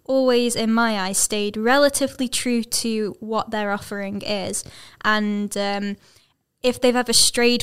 always, in my eyes, stayed relatively true to what their offering is. And um, if they've ever strayed